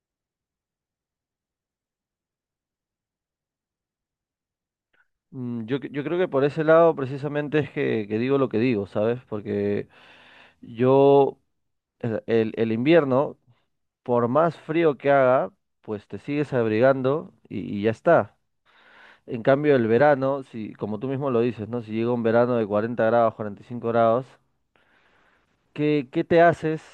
Mm, Yo, cre- yo creo que por ese lado precisamente es que, que digo lo que digo, ¿sabes? Porque yo, el, el- el invierno, por más frío que haga, pues te sigues abrigando y, y ya está. En cambio, el verano, si, como tú mismo lo dices, ¿no? Si llega un verano de 40 grados, 45 grados, ¿qué, qué te haces?